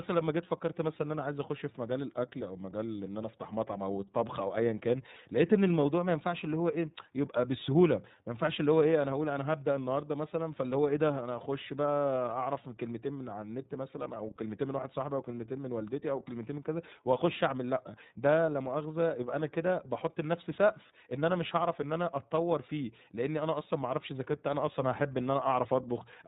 لما جيت فكرت مثلا ان انا عايز اخش في مجال الاكل او مجال ان انا افتح مطعم او الطبخ او ايا كان لقيت ان الموضوع ما ينفعش اللي هو ايه يبقى بالسهوله ما ينفعش اللي هو ايه انا هقول انا هبدأ النهارده مثلا فاللي هو ايه ده انا اخش بقى اعرف من كلمتين من على النت مثلا او كلمتين من واحد صاحبي او كلمتين من والدتي او كلمتين من كذا واخش اعمل لا ده لا مؤاخذه يبقى انا كده بحط لنفسي سقف ان انا مش هعرف ان انا اتطور فيه لاني انا اصلا ما اعرفش اذا كنت انا اصلا هحب ان انا اعرف اطبخ